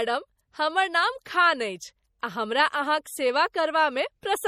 madam, हमर नाम खान अछि आ हमरा अहाँक सेवा करबा में